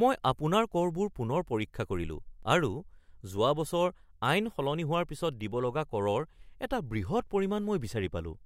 মই আপোনাৰ কৰবোৰ পুনৰ পৰীক্ষা কৰিলোঁ আৰু যোৱা বছৰ আইন সলনি হোৱাৰ পিছত দিব লগা কৰৰ এটা বৃহৎ পৰিমাণ মই বিচাৰি পালোঁ৷